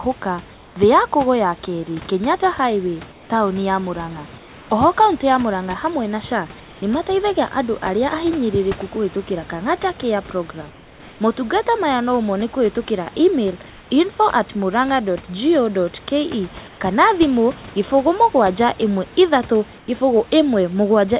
arahũka, thĩ ya kũgũ ya kerĩ, Kenyatta highway, taũni ya Mũrang'a. O ho kauntĩ ya Mũrang'a, hamwe na SHA, nĩ mateithagia andũ arĩa ahinyĩrĩrĩku kũhĩtũkĩra Kang'ata Care Program. Maũtungata maya no ũmone kũhĩtũkĩra email, info@mũrang'a.go.ke kana thimũ, gĩbũgũ mũgwanja ĩmwe ithatũ, gĩbũgũ ĩmwe mũgwanja